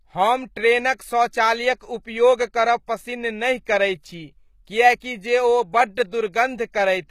हम ट्रेनक शौचालयक उपयोग करब पसिन्न नहि करै छी किएकी जे ओ बड्ड दुर्गन्ध करैत